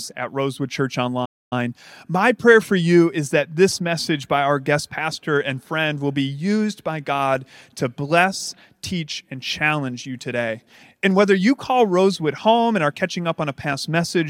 at Rosewood Church Online. My prayer for you is that this message by our guest pastor and friend will be used by God to bless, teach, and challenge you today. And whether you call Rosewood home and are catching up on a past message,